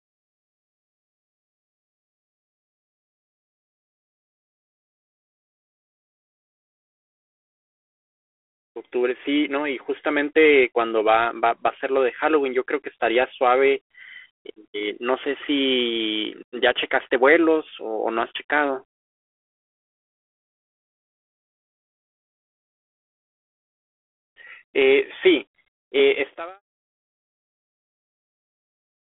Octubre, sí, ¿no? Y justamente cuando va, va, va a ser lo de Halloween, yo creo que estaría suave. Eh, no sé si ya checaste vuelos o o no has checado. Eh, sí, eh, estaba, estaba viendo eh, que